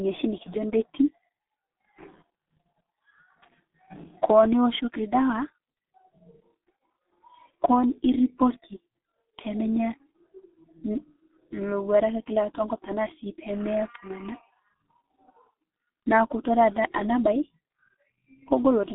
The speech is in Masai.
niashi nikijo detii, koon ewuoshoki ldawa naa koon iripoki pemenya lowurak leatua nkop tanaa sii pemeyaa ltung'ana naaku todua ana bai kogol oleng